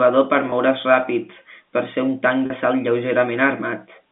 per moure's ràpid, per ser un tanc d'assalt lleugerament armat.